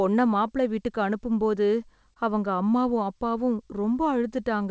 பொண்ண மாப்ள வீட்டுக்கு அனுப்பும் போது, அவங்க அம்மாவும் அப்பாவும் ரொம்ப அழுதுட்டாங்க.